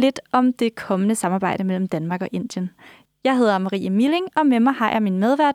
lidt om det kommende samarbejde mellem Danmark og Indien. Jeg hedder Marie Milling, og med mig har jeg min medvært